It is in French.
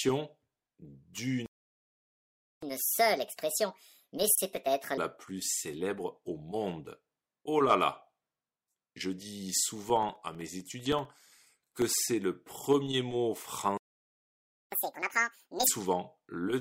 d'une seule expression, mais c'est peut-être la plus célèbre au monde. Oh là là Je dis souvent à mes étudiants que c'est le premier mot français qu'on apprend, mais souvent le